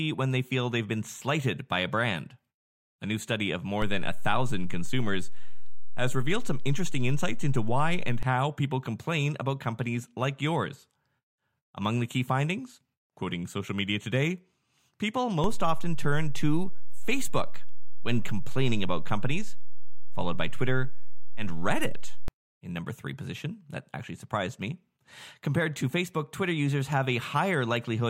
when they feel they've been slighted by a brand. A new study of more than a thousand consumers has revealed some interesting insights into why and how people complain about companies like yours. Among the key findings, quoting Social Media Today, people most often turn to Facebook when complaining about companies, followed by Twitter and Reddit in number three position. That actually surprised me. Compared to Facebook, Twitter users have a higher likelihood